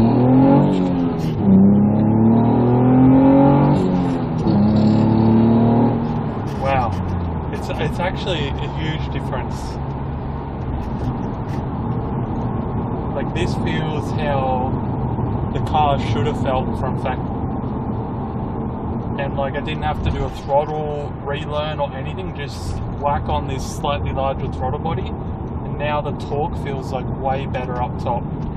it's actually a huge difference. Like this feels how the car should have felt from factory. And like I didn't have to do a throttle relearn or anything, just whack on this slightly larger throttle body. And now the torque feels like way better up top.